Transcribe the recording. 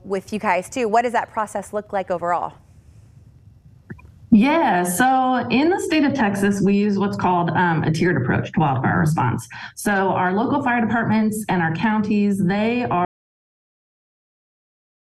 with you guys too. What does that process look like overall? Yeah, so in the state of Texas, we use what's called um, a tiered approach to wildfire response. So our local fire departments and our counties, they are and